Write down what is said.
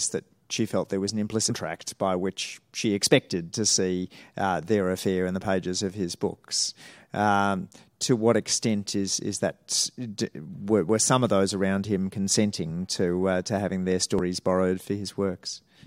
that she felt there was an implicit contract by which she expected to see uh, their affair in the pages of his books. Um, to what extent is is that were, were, some of those around him consenting to uh, to having their stories borrowed for his works?